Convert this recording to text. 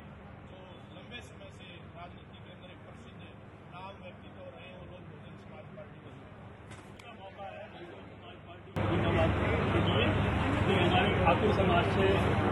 जो लंबे समय से राजनीति के अंदर एक प्रसिद्ध नाम व्यक्तित्व तो रहे हैं वो लोग बहुजन समाज पार्टी को का मौका है बहुजन समाज पार्टी को के लिए कि हमारे ठाकुर समाज से